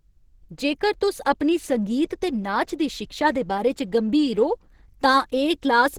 जेकर तुस अपनी संगीत ते नाच दी शिक्षा दे बारे च गंभीर ओ तां एह् क्लास